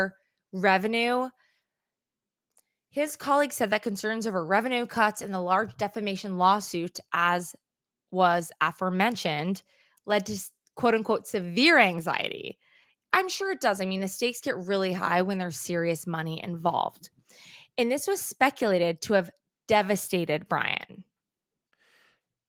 revenue his colleague said that concerns over revenue cuts in the large defamation lawsuit, as was aforementioned, led to quote unquote severe anxiety. I'm sure it does. I mean, the stakes get really high when there's serious money involved. And this was speculated to have devastated Brian.